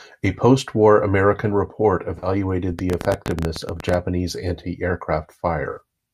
A postwar American report evaluated the effectiveness of Japanese anti-aircraft fire.